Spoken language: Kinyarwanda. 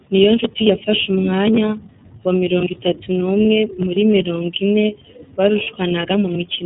Niyonshuti yafashe umwanya wa Mirongo Itatu Numwe muri Mirongo Ine barushanwaga mu mikino